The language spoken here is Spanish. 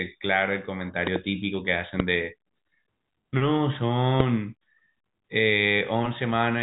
claro el comentario típico que hacen de, no, son eh, 11 manes